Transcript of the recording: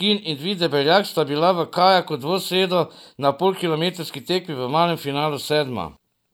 in Vid Debeljak sta bila v kajaku dvosedu na polkilometrski tekmi v malem finalu sedma.